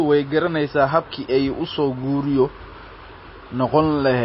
way garanaysaa habkii ay u soo guryo noqon